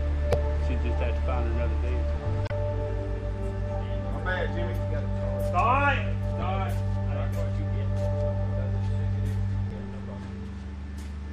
She just had to find another deal. My bad, Jimmy.